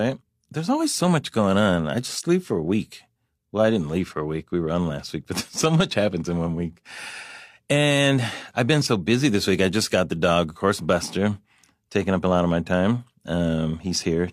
it. There's always so much going on. I just leave for a week. Well, I didn't leave for a week. We were on last week, but so much happens in one week. And I've been so busy this week. I just got the dog, of course, Buster, taking up a lot of my time. Um, he's here